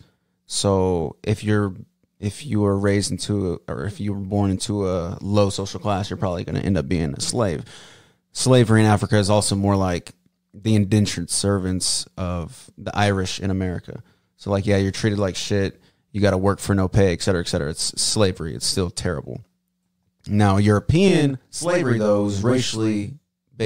So if you're if you were raised into or if you were born into a low social class, you're probably going to end up being a slave. Slavery in Africa is also more like the indentured servants of the Irish in America. So like yeah, you're treated like shit. You got to work for no pay, et cetera, et cetera. It's slavery. It's still terrible. Now, European slavery, though, is racially